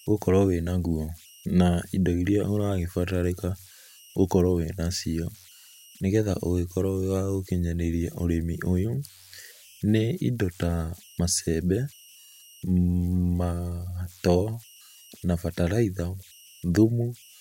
gũkorwo wĩ naguo, na indo iria ũragĩbatarĩka gũkorwo wĩnacio, nĩgetha ũgĩkorwo ũrĩ wa gũkinyanĩria ũrĩmi ũyũ, nĩ ĩndo ta macembe, matoo, na bataraitha, thumu,